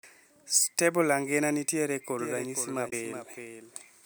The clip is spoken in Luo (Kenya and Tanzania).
Stable angina nitiere kod ranyisi mapile.